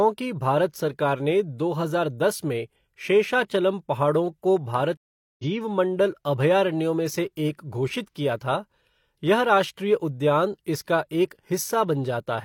क्योंकि भारत सरकार ने दो हजार दस में शेषाचलम पहाड़ों को भारत जीवमंडल अभयारण्यों में से एक घोषित किया था, यह राष्ट्रीय उद्यान इसका एक हिस्सा बन जाता